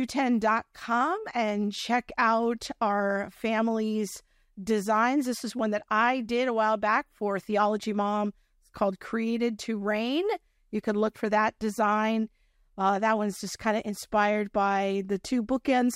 family210.com and check out our family's designs. This is one that I did a while back for Theology Mom. It's called Created to Reign. You can look for that design. Uh, that one's just kind of inspired by the two bookends